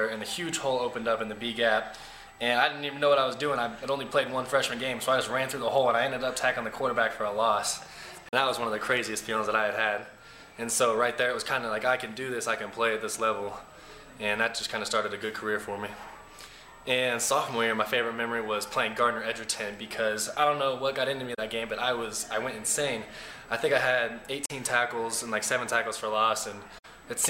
and a huge hole opened up in the B gap, and I didn't even know what I was doing. I had only played one freshman game, so I just ran through the hole, and I ended up tackling the quarterback for a loss. And that was one of the craziest feelings that I had had. And so right there, it was kind of like, I can do this, I can play at this level. And that just kind of started a good career for me. And sophomore year, my favorite memory was playing Gardner Edgerton because I don't know what got into me that game, but I was I went insane. I think I had 18 tackles and like seven tackles for loss, and it